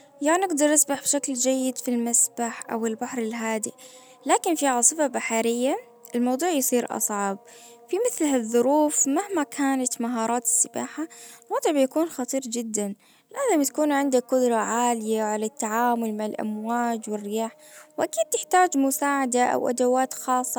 يعني أجدر اسبح بشكل جيد في المسبح او البحر الهادئ. لكن في عاصفة بحرية الموضوع يصير اصعب في مثل هالظروف مهما كانت مهارات السباحة وضع بيكون خطير جدًا لازم تكون عندك قدرة عالية للتعامل مع الامواج والرياح واكيد تحتاج مساعدة او أدوات خاصة